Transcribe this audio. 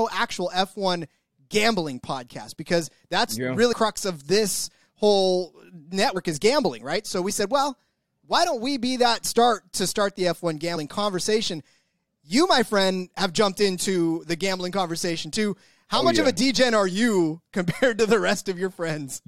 actual F1 gambling podcast because that's yeah. really crux of this whole network is gambling, right? So we said, well, why don't we be that start to start the F1 gambling conversation? You, my friend, have jumped into the gambling conversation too. How oh, much yeah. of a degen are you compared to the rest of your friends?